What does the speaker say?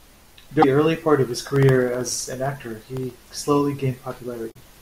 the early part of his career as an actor he slowly gained popularity.